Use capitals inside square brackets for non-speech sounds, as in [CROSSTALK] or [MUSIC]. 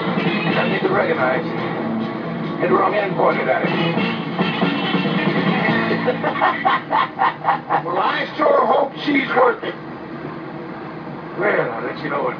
I need to recognize. Had wrong end pointed at it. [LAUGHS] well, I sure hope she's worth it. Well, I'll let you know in